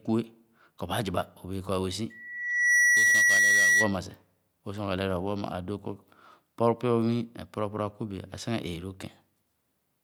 kue kɔ ba ziba, o’bèè ye kɔ’e ue si, o’sua kɔ ale élua wōh ama seh, o’sua kɔ ale élua wēh ama, a’dōō kɔ pɔrɔ pɔrɔ nwii neh pɔrɔ pɔrɔ akōbèè ā sikēn èè lōō kēn.